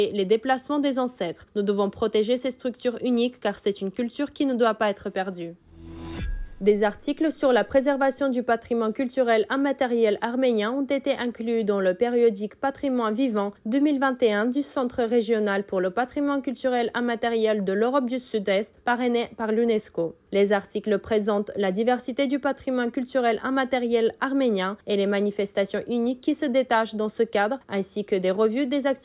les déplacements des ancêtres. Nous devons protéger ces structures uniques car c'est une culture qui ne doit pas être perdue. Des articles sur la préservation du patrimoine culturel immatériel arménien ont été inclus dans le périodique Patrimoine vivant 2021 du Centre régional pour le patrimoine culturel immatériel de l'Europe du Sud-Est, parrainé par l'UNESCO. Les articles présentent la diversité du patrimoine culturel immatériel arménien et les manifestations uniques qui se détachent dans ce cadre, ainsi que des revues des